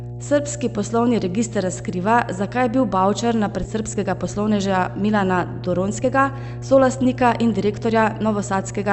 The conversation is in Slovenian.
Srbski poslovni register razkriva, zakaj je bil Bavčar na srbskega poslovneža Milana Doronjskega, solastnika in direktorja novosadskega